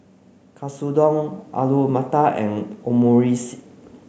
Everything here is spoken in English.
Katsudon Alu Matar and Omurice